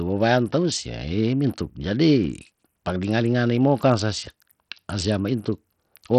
weantou sia emintuk jadi panglingalinga nei moka sasik oh